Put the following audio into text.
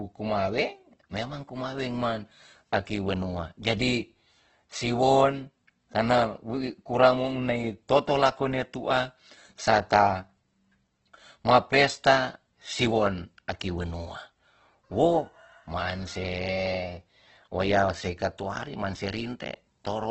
ku kumaweng memang kumaweng man aki wenua jadi siwon tana wu kuramong nae totola kone tu'a sata ma pesta siwon aki wenua wo manse wea seka tuari manse rinte toro